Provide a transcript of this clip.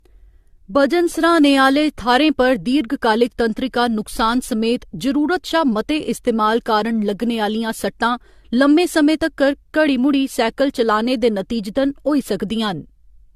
वजन स्हारने आह्‌‌‌ले थाह्‌रें पर दीर्घकालिक तंत्रिका नुकसान समेत जरूरत शा मते इस्तेमाल कारण लग्गने आह्‌‌‌लियां सट्टां, लम्मे समें तक्कर घड़ी मुड़ी साइकल चलाने दे नतीजतन होई सकदियां न।